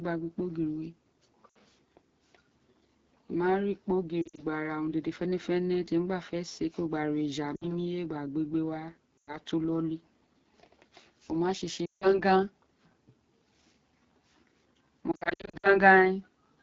igbagba ikpogírì we mo wa rí ikpogiri ra urun dèdè fénèfénè temí gba fé si éè kuro gba ra eja mimí temí gba fé si éè mo ka gbe gbe wa iloli o ma tsi tsi igangan mo ka yọ igangan we